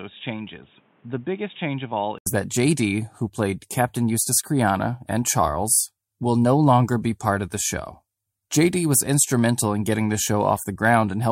those changes. The biggest change of all is that JD, who played Captain Eustace Kriana and Charles, will no longer be part of the show. JD was instrumental in getting the show off the ground and